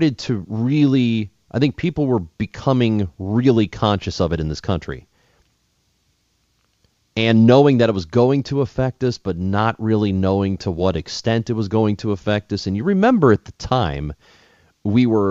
to really I think people were becoming really conscious of it in this country. And knowing that it was going to affect us, but not really knowing to what extent it was going to affect us. And you remember at the time, we were